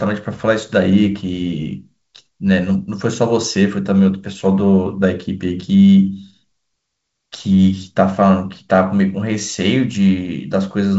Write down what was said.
justamente para falar isso daí, que, né, não, não foi só você, foi também outro pessoal do, da equipe aí que, que, que tá falando, que tá comigo com meio com receio de, das coisas